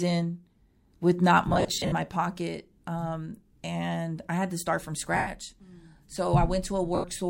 prison with not much in my pocket um, and i had to start from scratch mm. so i went to a work